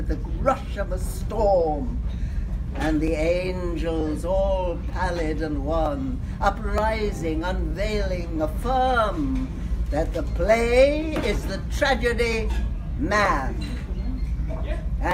with the rush of a storm. And the angels, all pallid and wan, uprising, unveiling, affirm that the play is the tragedy man.